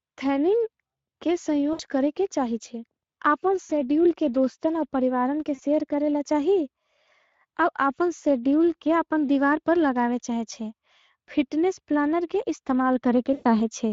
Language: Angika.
थैनिंग। के संयोज करे के चाहेचे आपन सेड्यूल के दोस्तन और। परिवारन के सेर करेला चाही आपन सेड्यूल के दिवार पर। लगावे चाहेचे फिटनेस प्लानर के इस्तमाल करे के चाहेचे।